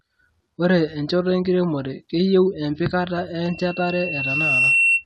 Ore enchoto enkiremore keyieu empikete e chatare etenakata.